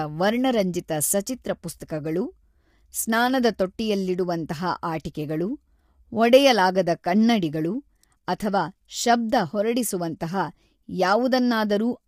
ವರ್ಣರಂಜಿತ ಸಚಿತ್ರ ಪುಸ್ತಕಗಳು, ಸ್ನಾನದ ತೊಟ್ಟಿಯಲ್ಲಿಡುವಂತಹ ಆಟಿಕೆಗಳು, ಒಡೆಯಲಾಗದ ಕನ್ನಡಿಗಳು, ಅಥವಾ ಶಬ್ಧ ಹೊರಡಿಸುವಂತಹ ಯಾವುದನ್ನಾರೂ